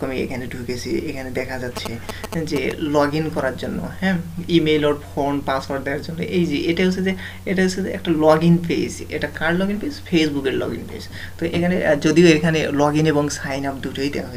কমে এখানে ঢুকেছি এখানে দেখা যাচ্ছে যে লগ ইন করার জন্য হ্যাঁ ইমেল ওর ফোন পাসওয়ার্ড দেওয়ার জন্য এই যে এটা হচ্ছে যে এটা হচ্ছে যে একটা লগ ইন পেজ এটা কার লগ ইন পেজ ফেসবুকের লগ ইন পেজ তো এখানে যদিও এখানে লগ ইন এবং সাইন আপ দুটোই দেওয়া